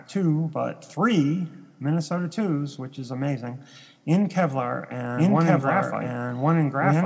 two, but three Minnesota 2s, which is amazing, in Kevlar and one in graphite. We ended up